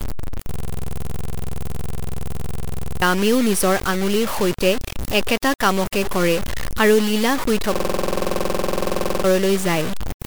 ৰামেও নিজৰ আঙুলিৰ সৈতে একেটা কামকে কৰে আৰু লীলা শুই ওচৰলৈ যায়।